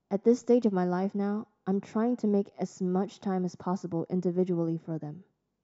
at this stage of my life now I'm trying to make as much time as possible individually for them